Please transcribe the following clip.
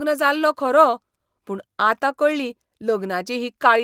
लग्न जाल्लों खरों, पूण आतां कळ्ळी लग्नाची ही काळी